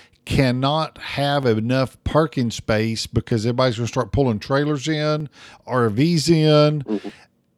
cannot have enough parking space because everybody's going to start pulling trailers in, RVs in. Mm-hmm.